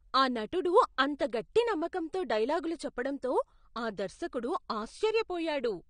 ఆ నటుడు అంత గట్టి నమ్మకంతో డైలాగులు చెప్పడంతో ఆ దర్శకుడు ఆశ్చర్యపోయాడు.